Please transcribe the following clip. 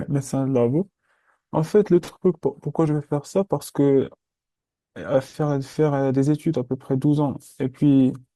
médecin de labo. En fait, le truc, pour- pourquoi je vais faire ça, parce que euh, faire, faire euh, des études à peu près 12 ans, et puis